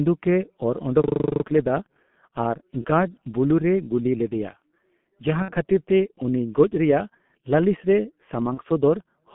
ᱵᱟᱱᱫᱩᱠᱼᱮ ᱚᱨ ᱩᱰᱩᱠ ᱞᱮᱫᱟ ᱟᱨ ᱜᱟᱨᱰ ᱵᱩᱞᱩ ᱨᱮᱭ ᱜᱩᱞᱤ ᱞᱮᱫᱮᱭᱟ, ᱡᱟᱦᱟᱸ ᱠᱷᱟᱛᱤᱨ ᱛᱮ ᱩᱱᱤ ᱜᱚᱡ ᱨᱮᱭᱟᱜ ᱞᱟᱹᱞᱤᱥ ᱨᱮ ᱥᱟᱢᱟᱝ ᱥᱚᱫᱚᱨ